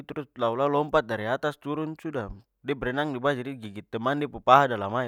trus lau-lau lompat dari atas turun itu sudah de berenang di bawah jadi de gigit teman de pu paha dalam air